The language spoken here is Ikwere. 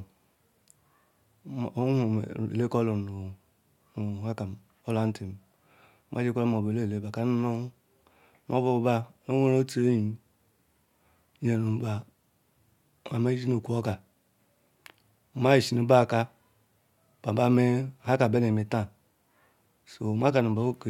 ma obu yele ba kanu nu obu bu owenu otu enyim yeru ba ma yusuru bu aka ma bu me nhe ka bu ne me taar so ma kanu ok